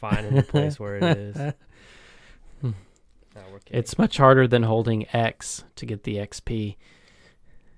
finding the place where it is. no, it's much harder than holding X to get the XP.